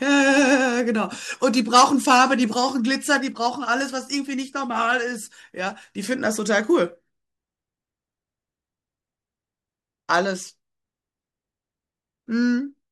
Genau. Und die brauchen Farbe, die brauchen Glitzer, die brauchen alles, was irgendwie nicht normal ist. Ja, die finden das total cool. Alles. Mhm.